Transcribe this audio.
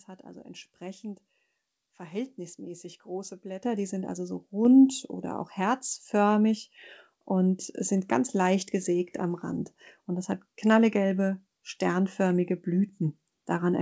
hat also entsprechend verhältnismäßig große Blätter, die sind also so rund oder auch herzförmig und sind ganz leicht gesägt am Rand. Und das hat knallegelbe, sternförmige Blüten. Daran